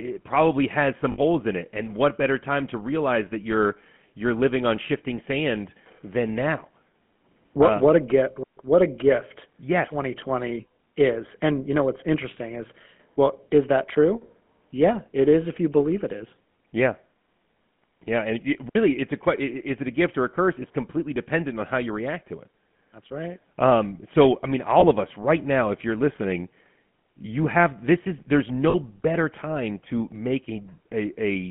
it probably has some holes in it. And what better time to realize that you're you're living on shifting sand than now? What uh, what a gift! Like what a gift! Yes, 2020 is. And you know what's interesting is, well, is that true? Yeah, it is if you believe it is. Yeah, yeah, and it really, it's a question: is it a gift or a curse? It's completely dependent on how you react to it. That's right. Um, so, I mean, all of us right now, if you're listening, you have this is there's no better time to make a, a, a